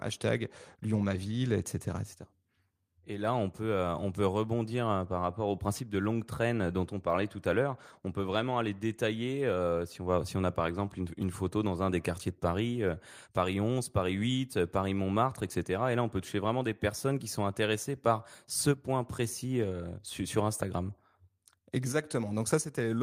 hashtag Lyon ma ville, etc. Et là, on peut, euh, on peut rebondir euh, par rapport au principe de longue traîne dont on parlait tout à l'heure. On peut vraiment aller détailler, si, on va, si on a par exemple une, photo dans un des quartiers de Paris, Paris 11, Paris 8, Paris Montmartre, etc. Et là, on peut toucher vraiment des personnes qui sont intéressées par ce point précis sur Instagram. Exactement. Donc ça, c'était les